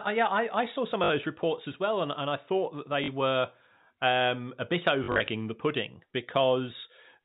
uh, yeah, I, I, saw some of those reports as well, and, and I thought that they were um, a bit over egging the pudding because